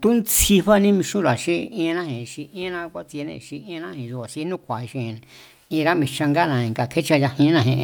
túntsji kúáanní mixúra̱a xí iennáji̱n xi íénná kúátsiené xi ienáji̱n xi ku̱a̱sín núkju̱a̱ji̱n xi ji̱nne̱ ienrá mi̱e̱ jchangána̱ji̱n chayajiínaji̱n